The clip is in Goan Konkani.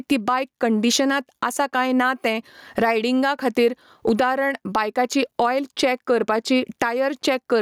ती बायक कंडीशनांत आसा काय ना तें रायडिंगाखातीर उदारण बायकाची ऑयल चॅक करपाची टायर चॅक